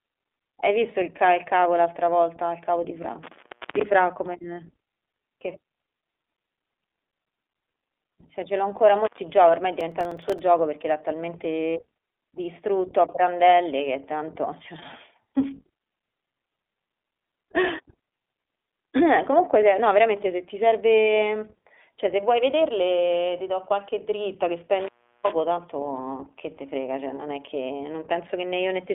hai visto il, ca- il cavo l'altra volta, il cavo di Fra, Fra come... Che Cioè, ce l'ho ancora, mo ci gioco, ormai è diventato un suo gioco perché l'ha talmente distrutto a brandelli che tanto... cioè. Comunque, se- no, veramente se ti serve... Cioè, se vuoi vederle, ti do qualche dritta che spendi tanto che te frega, cioè, non è che... Non penso che né io né te